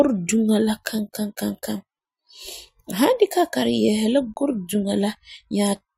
duŋa la kankan kankan, a san dikɛ a kariyɛɛse gurɛ duŋa la nya